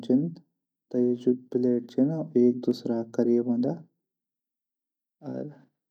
छन। तब जू ब्लेड एक दूसरा करीब आंदा तब